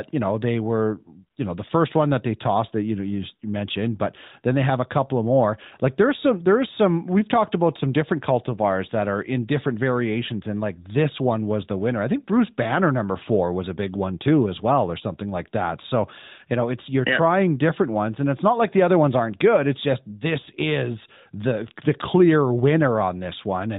you know they were you know the first one that they tossed that you know you, you, mentioned but then they have a couple of more like there's some there's some we've talked about some different cultivars that are in different variations and like this one was the winner i think bruce banner number four was a big one too as well or something like that so you know it's you're yeah. trying different ones and it's not like the other ones aren't good it's just this is the the clear winner on this one